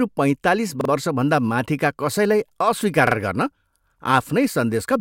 पैँतालिस वर्षभन्दा माथिका कसैलाई अस्वीकार गर्न आफ्नै सन्देशका